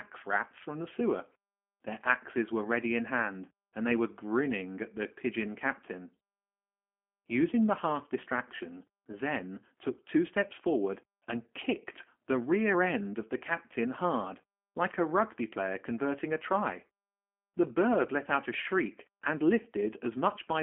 axe rats from the sewer. Their axes were ready in hand, and they were grinning at the pigeon captain. Using the half distraction, Zen took two steps forward and kicked the rear end of the captain hard, like a rugby player converting a try. The bird let out a shriek and lifted as much by